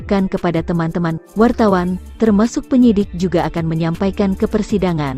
kepada teman-teman wartawan, termasuk penyidik juga akan menyampaikan ke persidangan,